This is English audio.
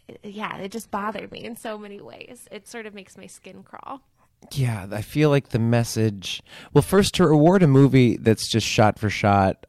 yeah, it just bothered me in so many ways. It sort of makes my skin crawl. Yeah, I feel like the message. Well, first to reward a movie that's just shot for shot